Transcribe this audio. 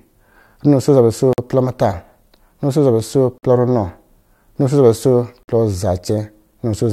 runo asoo ɔsɔ̄ zabɛ asoo plɔ muta, runo asoo ɔsɔ̄ zabɛ asoo plɔ runɔ, runo asoo ɔsɔ̄ zabɛ asoo plɔ zacɛ, runo asoo ɔsɔ̄